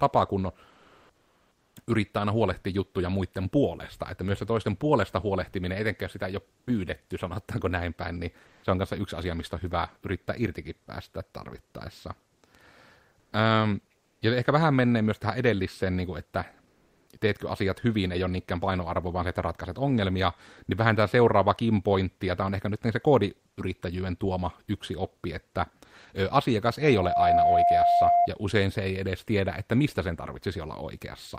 tapa, kun on yrittää aina huolehtia juttuja muiden puolesta, että myös se toisten puolesta huolehtiminen, etenkin jos sitä ei ole pyydetty, sanottaako näin päin, niin se on kanssa yksi asia, mistä on hyvä yrittää irtikin päästä tarvittaessa. Öm, ja ehkä vähän menee myös tähän edelliseen, niin kuin, että teetkö asiat hyvin, ei ole niinkään painoarvo, vaan se, että ratkaiset ongelmia, niin vähän tämä seuraava kimpointti, ja tämä on ehkä nyt niin se koodiyrittäjyyden tuoma yksi oppi, että ö, asiakas ei ole aina oikeassa, ja usein se ei edes tiedä, että mistä sen tarvitsisi olla oikeassa.